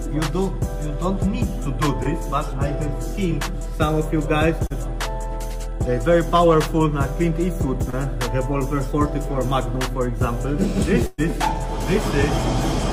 you do you don't need to do this, but I have seen some of you guys that they're very powerful na Clint Eastwood, na revolver 44 Magnum, for example. This is this is